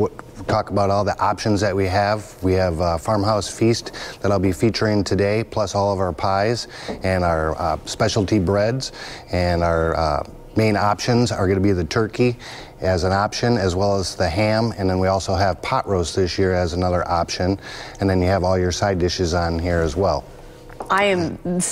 what talk about all the options that we have. We have a Farmhouse Feast that I'll be featuring today, plus all of our pies and our uh, specialty breads. And our uh, main options are going to be the turkey as an option, as well as the ham. And then we also have pot roast this year as another option. And then you have all your side dishes on here as well. I am